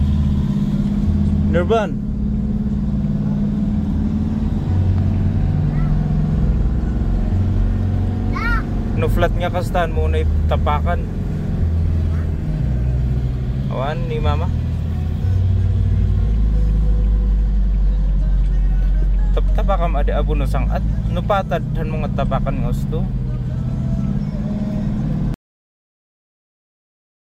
Nirban No flat nga kastahan mo na itapakan Awan ni mama tabakam adi abuno sang at nupatad han mga tabakan ng gusto